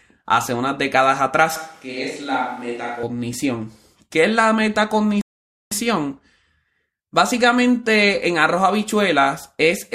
hace unas décadas atrás, que es la metacognición. ¿Qué es la metacognición? Básicamente en arroz habichuelas es